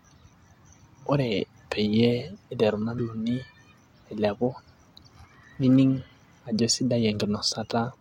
ore peyie iteru Ina meloni ailepu. nining' ajo sidai enkinosata